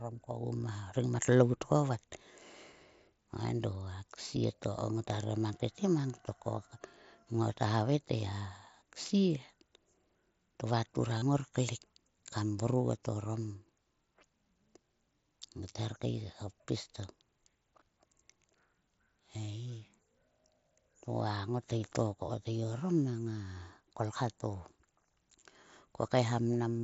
orom kogu ma rengmat lout ko vat. Endo a ksie to ko ngota rere mang tete mang tok. Ko ngota havei te a ksie tvua turang ngor klik. Kam mrot orom, ngot her kei pis tok. Ei, to a ngothi to ko kothi orom mang a kolkha to. Ko kaeha mnam